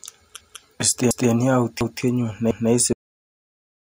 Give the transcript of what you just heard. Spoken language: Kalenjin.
Istee yautyenyu neisupi